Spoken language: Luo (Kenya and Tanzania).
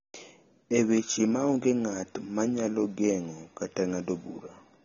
E weche ma onge ng’at ma nyalo geng’o kata ng’ado bura,